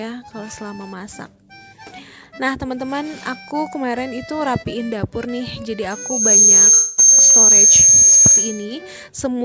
ya kalau selama masak. Nah teman-teman aku kemarin itu rapiin dapur nih Jadi aku banyak stok storage seperti ini Semua